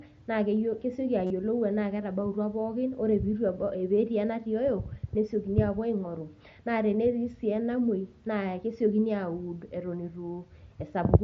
naake, kesioki ayiolou tenaaketabautwa pooki ore peeituebau, peetii enatiooyo nesiokini aapuoaing'oru naa tenetii sii enamuoi naa kesiokini audd eton eitu esapuku